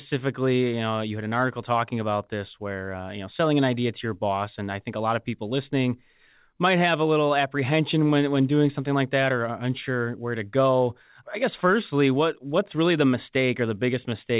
specifically, you know, you had an article talking about this where uh, you know selling an idea to your boss, and I think a lot of people listening might have a little apprehension when, when doing something like that or uh, unsure where to go. I guess firstly, what what's really the mistake or the biggest mistake